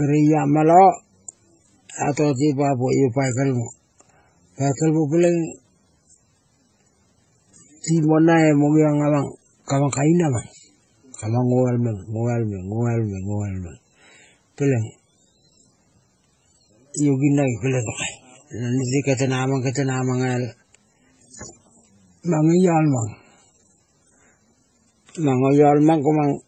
kere iama la ata te papua io paikel mo. Paikel mo peleing, timong nae mo geong amang. Kamang ka ina mang kamang ngoal meng, ngoal meng. Ngoal meng, ngoal meng peleng io ginaio peleng tong ae na nete kete namang. Kete namang, a-al, mange ial mang. Manga ial mang komang